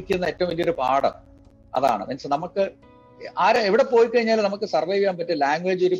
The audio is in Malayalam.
ഏറ്റവും വലിയൊരു പാഠം അതാണ് മീൻസ് നമുക്ക് ആരെ എവിടെ പോയി കഴിഞ്ഞാലും നമുക്ക് സർവൈവ് ചെയ്യാൻ പറ്റും ലാംഗ്വേജ് ഒരു